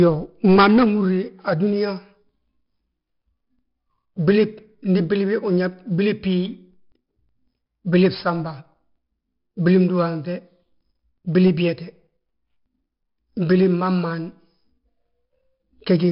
Iyoo, gmaani ma nhúrni a dúniyaa, bwili, ndi bwili bi unyaa bwili bhiiy, bwili bsamba, bwili mdúhaanŧe, bwili byete, bwili mmaman, ge gí